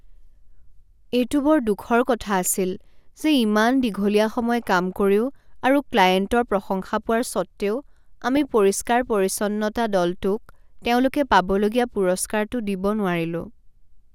এইটো বৰ দুখৰ কথা আছিল যে ইমান দীঘলীয়া সময় কাম কৰিও আৰু ক্লায়েণ্টৰ প্ৰশংসা পোৱাৰ স্বত্ত্বেও আমি পৰিষ্কাৰ পৰিচ্ছন্নতা দলটোক তেওঁলোকে পাবলগীয়া পুৰস্কাৰটো দিব নোৱাৰিলোঁ।